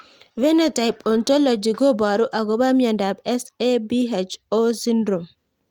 Phenotype Ontology koparu akopo miondop SAPHO syndrome